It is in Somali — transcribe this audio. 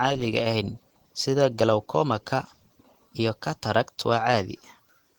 caadiga ahayn sida glaucomaka iyo cataract waa caadi.